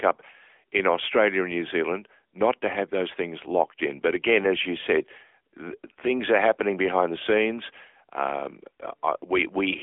Cup in Australia and New Zealand, not to have those things locked in. But again, as you said, th- things are happening behind the scenes. Um, I, we we